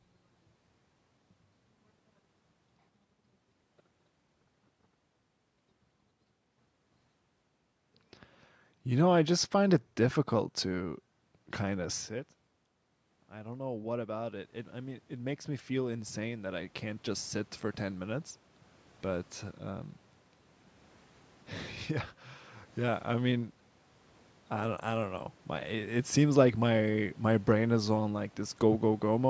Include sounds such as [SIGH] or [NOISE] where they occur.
You know, I just find it difficult to kind of sit. I don't know what about it. It I mean, it makes me feel insane that I can't just sit for 10 minutes, but um [LAUGHS] yeah. Yeah, I mean, I don't, I don't know. My it, it seems like my my brain is on like this go go go